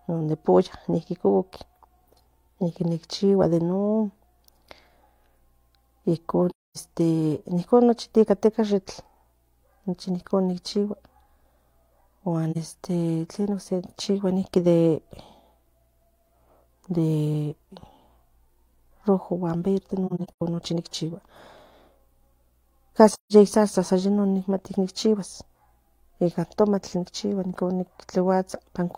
nen cucult ninqui ni chigua de non icon este nincon ica tecashitl nochi icon guan este tlen ocse chigua de de rojo de verde nochi icon nichihua yei salsas nica tomatl tleguatsa ica